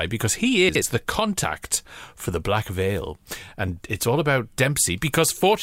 because he is the contact for the Black Veil. And it's all about Dempsey because, fortunately,